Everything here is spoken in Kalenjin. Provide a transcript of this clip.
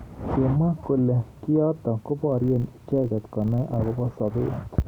Kimwa kole kiotok koborye icheket konai akobo sabet.